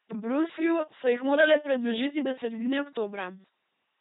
Bruslju so jih morale predložiti do sredine oktobra.